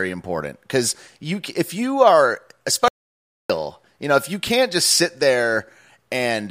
important cuz you if you are especially meal, you know, if you can't just sit there and